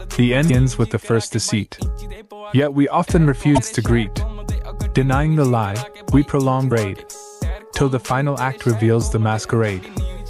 The end begins with the first deceit. Yet we often refuse presence to greet. Denying the lie, we prolong charade, till the final act reveals the masquerade.